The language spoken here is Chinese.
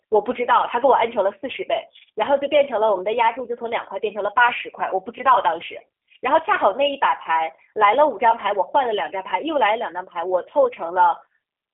我不知道，他给我按成了四十倍，然后就变成了我们的压铸就从两块变成了八十块，我不知道当时。然后恰好那一把牌来了五张牌，我换了两张牌，又来了两张牌，我凑成了